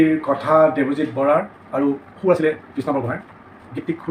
কথা দেৱজিত বৰাৰ আৰু সুৰ আছিলে কৃষ্ণ বৰগোহাঁইৰ গীতটিক